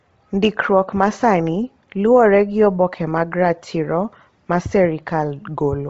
Ndikruok ma sani luwore gi oboke mag ratiro ma serical golo